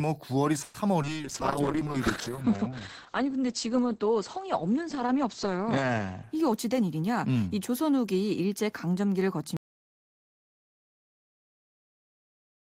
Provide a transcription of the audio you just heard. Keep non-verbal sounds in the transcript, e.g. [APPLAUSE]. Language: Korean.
뭐 9월이, 3월이, 4월이 맞아요. 뭐 이랬죠. 뭐. [LAUGHS] 아니 근데 지금은 또 성이 없는 사람이 없어요. 예. 이게 어찌된 일이냐? 음. 이 조선 후기 일제 강점기를 거치면서